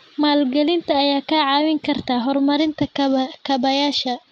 Maalgelinta ayaa kaa caawin karta horumarinta kaabayaasha.